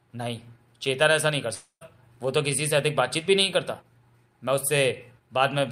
नहीं चेतन ऐसा नहीं कर वो तो किसी से अधिक बातचीत भी नहीं करता मैं उससे बाद में